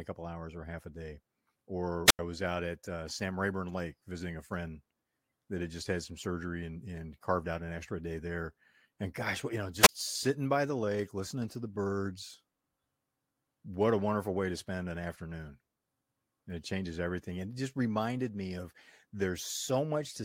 a couple hours or half a day. Or I was out at uh, Sam Rayburn Lake visiting a friend that had just had some surgery and, and carved out an extra day there. And gosh, you know, just sitting by the lake, listening to the birds. What a wonderful way to spend an afternoon. And it changes everything. And it just reminded me of there's so much to